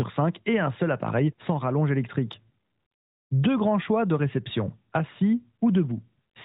sur 5 et un seul appareil sans rallonge électrique. Deux grands choix de réception, assis ou debout.